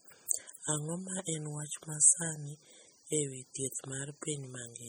Ang'o ma en wach masani ewi thieth mar piny mangima